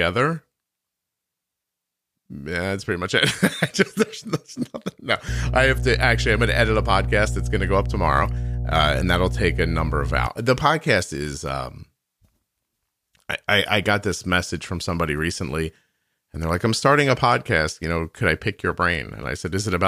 together. Yeah, that's pretty much it. Just, there's, there's, nothing. No, I have to actually. I'm going to edit a podcast. that's going to go up tomorrow, uh, and that'll take a number of hours. The podcast is um, I, I, got this message from somebody recently and they're like, I'm starting a podcast. You know, could I pick your brain? And I said, Is it about